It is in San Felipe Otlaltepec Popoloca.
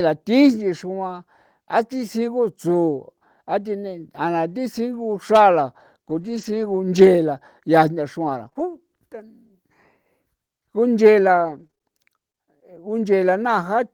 thise xruan a thi sigu tsu a ti ne a na thi sigu xra la ku thi sigu nche la, yaa ntha xruan ra juta gunchela gunchela na ja